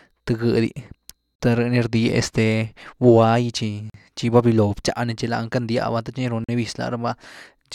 gïdy te r-ni rdie´ bwa gy chi vaviló bxani chi laany candyab>ba th chi runny vizy la raba